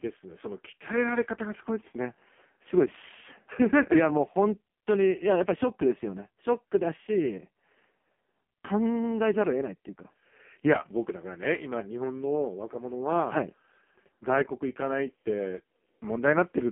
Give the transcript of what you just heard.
ですねその鍛えられ方がすごいですねすごいです いやもう本当にいややっぱりショックですよねショックだし考えざるを得ないっていうかいや僕だからね今日本の若者は、はい、外国行かないって問題になってるっ